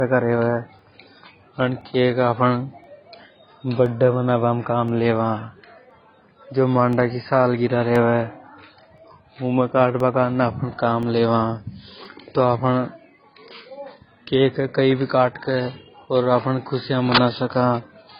का रेवे अन केक नाणे आफ़न बड्डे मानबा में काम लेवा। जो मांडा की सालगिरह रेवे उमें काट बा करने काम लेवा तो आपन केक ये काट के आपन खुशियां मना सका